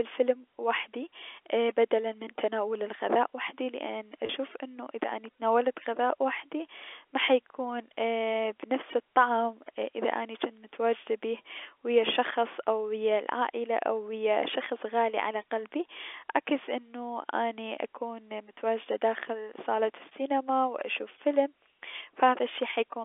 الفيلم وحدي بدلا اي- من تناول الغذاء وحدي لأن اشوف انو اذا تناولت الغذاء وحدي محيكون اي- بنقس الطعم من انو اذا اني جنت متواجدة بيه ويا شخص او ويا العائلة او ويا شخص غالي على قلبي عكس من انو اني اكون متواجدة داخل صالة السينما و اشوف فيلم, فهذا الشي حيكون